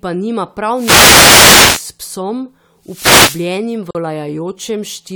pa nima prav nič opraviti s psom, upodobljenim v lajajočem